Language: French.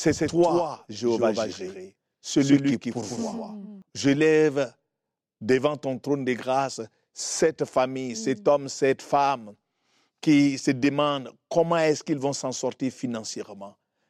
C'est toi, Jéhovah Jiré, celui qui pourvoit. Mm, mm. Je lève devant ton trône de grâce cette famille, cet mm. homme, cette femme qui se demandent comment est-ce qu'ils vont s'en sortir financièrement.